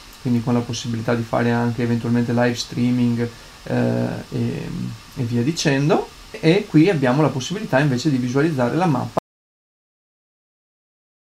quindi con la possibilità di fare anche eventualmente live streaming eh, e, e via dicendo. E qui abbiamo la possibilità invece di visualizzare la mappa,